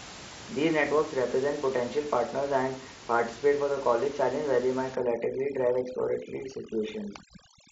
these networks represent potential partners and participants for the college challenge where they may collectively drive exploratory solutions